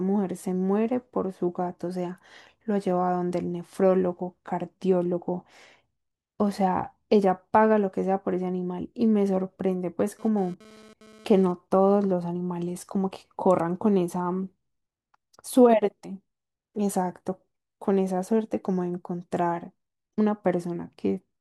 mujer se muere por su gato, o sea, lo lleva a donde el nefrólogo, cardiólogo, o sea, ella paga lo que sea por ese animal y me sorprende pues como que no todos los animales como que corran con esa Suerte, exacto. Con esa suerte como de encontrar una persona que